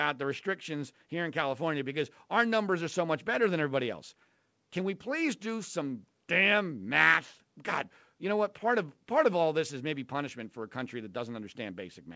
about the restrictions here in California because our numbers are so much better than everybody else. Can we please do some damn math? God, you know what? Part of part of all this is maybe punishment for a country that doesn't understand basic